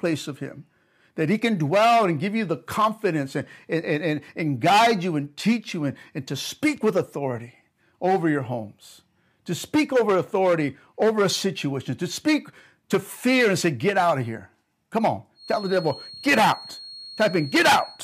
place of him. That he can dwell and give you the confidence and, and, and, and guide you and teach you and, and to speak with authority over your homes, to speak over authority over a situation, to speak to fear and say, Get out of here. Come on, tell the devil, Get out. Type in, Get out.